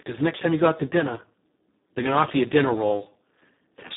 because the next time you go out to dinner, they're going to offer you a dinner roll and it's